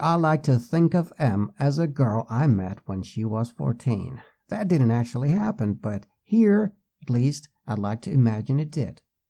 I like to think of M as a girl I met when she was 14. That didn't actually happen, but here, at least, I'd like to imagine it did.